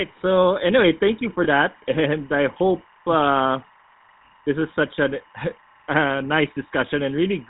So anyway, thank you for that, and I hope uh, this is such a, a, nice discussion and really